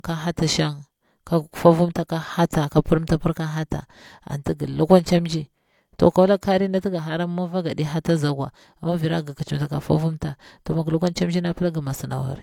ka hati shang, kara fofimta ka hata ka piranti pira ka hata, antigi lukwan cam mji, to ka wala kari nati gi hara mifa godi hati, ozagiwa mi vira gi kicimta ka fifinta to migi lukwan cam mji mda pila gimasi nawari